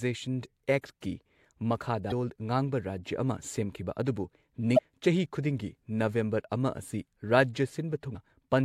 ꯑꯦꯛꯀꯤꯃꯈꯥꯗ ꯂꯣꯜ ꯉꯥꯡꯕ ꯔꯥꯖ꯭ꯌ ꯑꯃ ꯁꯦꯝꯈꯤꯕ ꯑꯗꯨꯕꯨ ꯆꯍꯤ ꯈꯨꯗꯤꯡꯒꯤ ꯅꯕꯦꯝꯕꯔ ꯑꯃ ꯑꯁꯤ ꯔꯥꯖ꯭ꯌꯥ ꯁꯤꯟꯕ ꯊꯨꯡꯅ